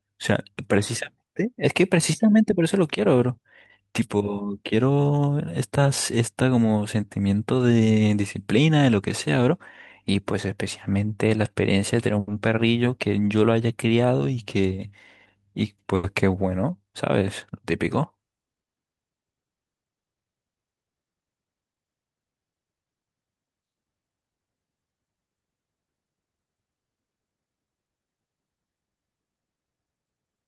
sea, precisamente, es que precisamente por eso lo quiero, bro. Tipo, quiero estas, esta como sentimiento de disciplina, de lo que sea, bro. Y pues especialmente la experiencia de tener un perrillo que yo lo haya criado y que, y pues que bueno, ¿sabes? Lo típico.